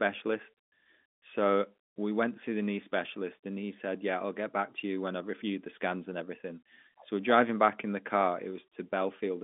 specialist. So we went to see the knee specialist, and he said, "Yeah, I'll get back to you when I've reviewed the scans and everything." So we're driving back in the car. It was to Bellefield